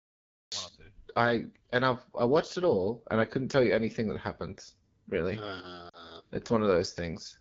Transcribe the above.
one I and I've I watched it all and I couldn't tell you anything that happened. Really, uh, it's one of those things.